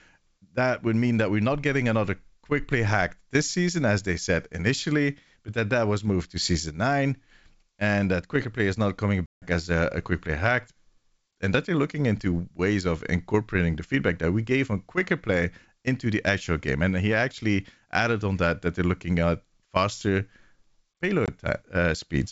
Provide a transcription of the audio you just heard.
that would mean that we're not getting another quick play hacked this season, as they said initially, but that that was moved to season nine, and that quicker play is not coming back as a, a quick play hacked, and that they're looking into ways of incorporating the feedback that we gave on quicker play into the actual game. And he actually added on that that they're looking at faster payload uh, speeds.